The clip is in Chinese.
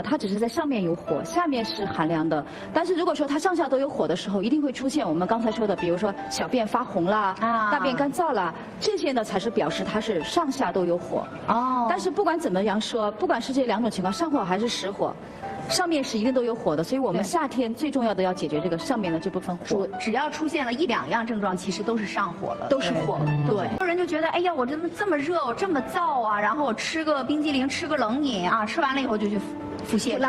它只是在上面有火，下面是寒凉的。但是如果说它上下都有火的时候，一定会出现我们刚才说的，比如说小便发红啦，啊，大便干燥啦，这些呢才是表示它是上下都有火。哦，但是不管怎么样说，不管是这两种情况，上火还是实火。上面是一定都有火的，所以我们夏天最重要的要解决这个上面的这部分火。只要出现了一两样症状，其实都是上火了，都是火。对，有人就觉得，哎呀，我怎么这么热，我这么燥啊？然后我吃个冰激凌，吃个冷饮啊，吃完了以后就去。腹泻拉